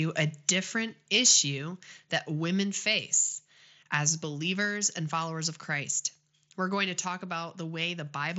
a different issue that women face as believers and followers of Christ. We're going to talk about the way the Bible